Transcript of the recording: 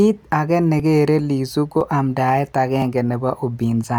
Kiit age ne kere Lissu ko amdaet agenge nebo upinsani